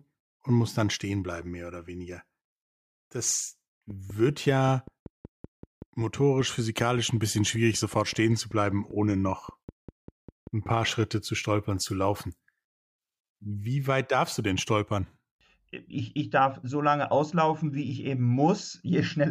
und musst dann stehen bleiben, mehr oder weniger. Das wird ja motorisch, physikalisch ein bisschen schwierig, sofort stehen zu bleiben, ohne noch ein paar Schritte zu stolpern, zu laufen. Wie weit darfst du denn stolpern? Ich, ich darf so lange auslaufen, wie ich eben muss. Je schneller